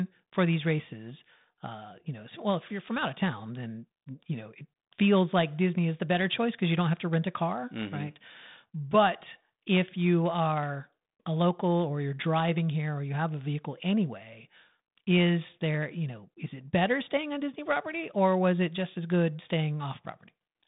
for these races, uh, you know, well, if you're from out of town, then you know it feels like Disney is the better choice because you don't have to rent a car, mm-hmm. right? But if you are a local or you're driving here or you have a vehicle anyway, is there, you know, is it better staying on Disney property or was it just as good staying off property?